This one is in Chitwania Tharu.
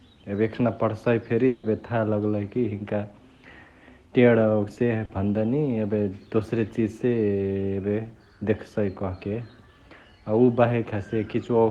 एबे एखना पढसही फेरी थाह लगलही कि हिन्का टेंणवा से भन्दा नि एबे दोश्रे चिज से एबे देख्सयी कहके । अ उ बाहेक हसे किचुउवा